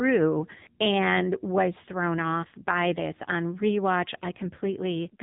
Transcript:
true and was thrown off by this. On rewatch, I completely